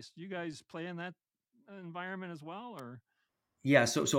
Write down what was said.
Do you guys play in that uh, environment as well, or? Yeah, so so